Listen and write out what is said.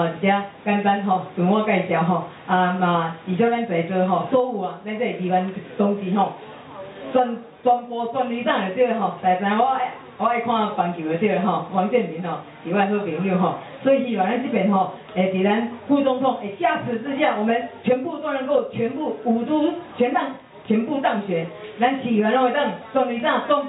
而简单吼，自我介绍吼，啊嘛，而且咱在座吼，所有啊，咱这台湾同志吼，专专播专礼堂的对吼，大家我爱我爱看棒球的对吼，王健民吼是我的好朋友吼，所以希望咱这边吼，诶，在咱副总统诶加持之下，我们全部都能够全部五都全当。全部当选，咱台湾人当，全众当，大众